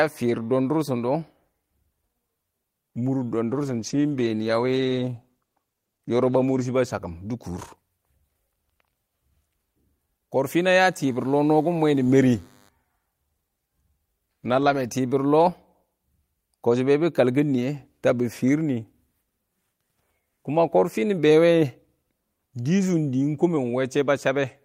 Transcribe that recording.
ya fɪɪr dɔndʊr shɪn dɔ shɪ a murɪn dɔndʊr shɪn dɔ ɪng been yɔrɔb ba shakkɪm dɪ kʊʊr, kɔrfɪ na ya tibir lɔ nɔ kɪn mwɛɛ nɪ mɛrɪ na lamme tibir lɔ, kɔshɪ be bɪ kalkɪn nɪyɛ tabbɪ fɪɪr nɪ ma kɔrfɪ nɪ be wɛ dɪ shʊ ɪng kɔmɛn wɛnshɛ ba chambɛ,